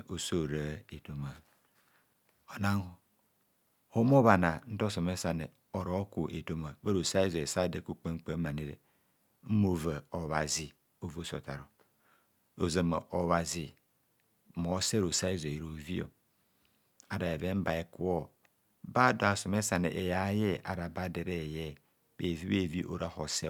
oso ora etoma onang omo bhana nta osomesane oro ku etoma bharosoa'zoi sado ekum kpam kpam ani re mmova obhazi avo se otar ozama obhazi mose rosoa'zoi rovio ara bheven ba bhe kubho bado bha somesane eyaye ara bado ere ye bhevi bhevi ora hose